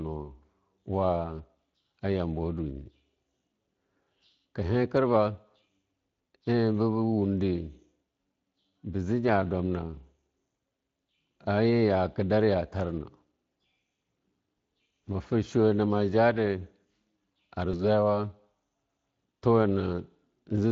kwanwa a yambawa dunyi, ke hentir ba eh beke wunde be jinga dumna, a eh ya ke dar ya tarna, me ta chima nama jah de ar jwaiwa tuwana inji